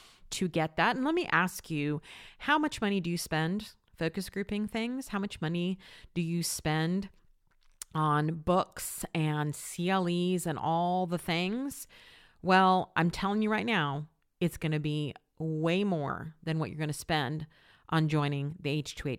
to get that. And let me ask you how much money do you spend focus grouping things? How much money do you spend on books and CLEs and all the things? Well, I'm telling you right now, it's going to be way more than what you're going to spend on joining the H2H